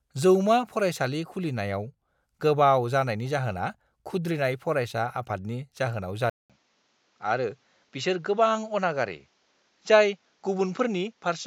जौमा फरायसालि खुलिनायाव गोबाव जानायनि जाहोना खुद्रिनाय फरायसा आफादनि जाहोनाव जादों आरो बिसोर गोबां अनागारि, जाय गुबुनफोरनि फारसे